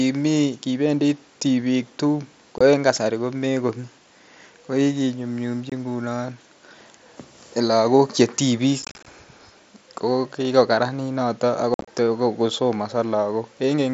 kokibendi tibiik tum ko en kasari komekobendii kokikinyumnyumchi ngunon lakok chetibiik ko kikokaranit noton akosomoso lagok, en keny